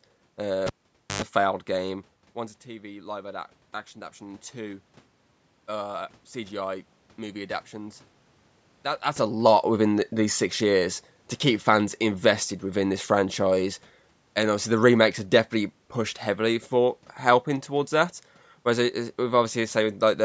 Uh, a failed game. One's a TV live ad- action adaptation. Two uh, CGI movie adaptations. That that's a lot within the, these six years to keep fans invested within this franchise, and obviously the remakes are definitely pushed heavily for helping towards that. Whereas we've obviously say same like